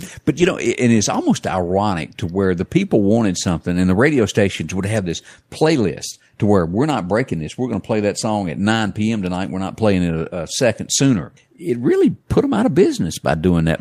But you know, and it's almost ironic to where the people wanted something, and the radio stations would have this playlist to where we're not breaking this. We're going to play that song at 9 p.m. tonight. We're not playing it a, a, second sooner. It really put them out of business by doing that